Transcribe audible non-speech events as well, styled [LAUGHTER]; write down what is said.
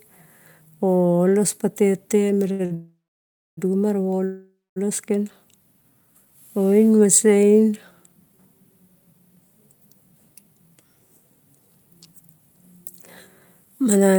o olos patete or meraba duxuma ra va olos ken. Oing masain [HESITATION] mana